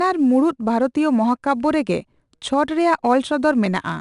ᱢᱩᱬᱩᱛ ᱵᱷᱟᱨᱚᱛᱤᱭᱚ ᱢᱟᱦᱟᱠᱟᱵᱵᱭᱚ ᱨᱮᱜᱮ ᱪᱷᱚᱴ ᱨᱮᱭᱟᱜ ᱚᱞ ᱥᱚᱫᱚᱨ ᱢᱮᱱᱟᱜᱼᱟ᱾